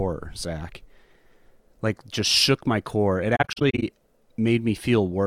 core, Zach. Like just shook my core. It actually made me feel